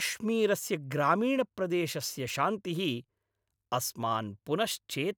काश्मीरस्य ग्रामीणप्रदेशस्य शान्तिः अस्मान् पुनश्चेतयते।